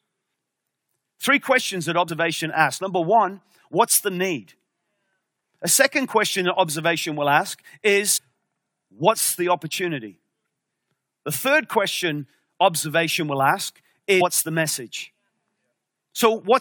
Three questions that observation asks. Number one, what's the need? A second question that observation will ask is, what's the opportunity? The third question observation will ask is, what's the message? So, what's